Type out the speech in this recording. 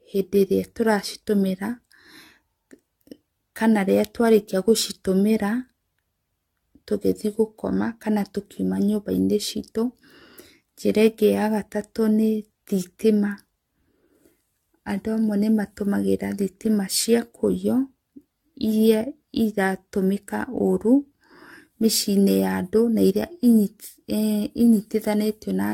hĩndĩ ĩrĩa tũracitũmĩra kana rĩrĩa twarĩkĩa gũcitũmĩra tũgĩthĩe gũkoma kana tũkĩũma nyũmba inĩ citũ, njĩra ĩngĩ ya gatatũ nĩ thĩtĩma andũ amwe nĩmatũmagĩra thitima cia kũĩyo ĩrĩa ĩratũmĩka ũrũ mĩciĩ inĩ ya andũ na ĩrĩa ĩnyĩtĩthanĩtĩo na